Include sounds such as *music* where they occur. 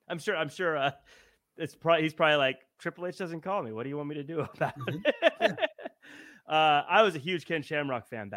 I'm sure, I'm sure uh, it's probably, he's probably like, Triple H doesn't call me. What do you want me to do about mm-hmm. it? *laughs* Yeah. uh, I was a huge Ken Shamrock fan